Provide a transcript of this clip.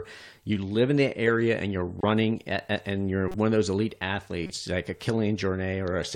you live in the area and you're running at, and you're one of those elite athletes like a Kilian Jornet or a